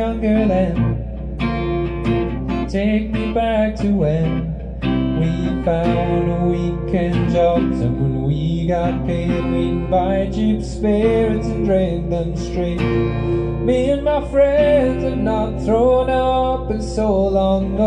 younger then. Take we found a weekend job And when we got paid we'd buy cheap spirits and drink them straight Me and my friends have not thrown up in so long